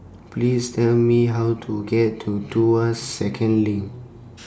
Please Tell Me How to get to Tuas Second LINK